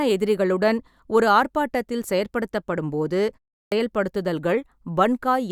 எதிரிகளுடன் ஒரு ஆர்ப்பாட்டத்தில் செயற்படுத்தும்போது போது செயல்படுத்துதல்கள் பன்காய்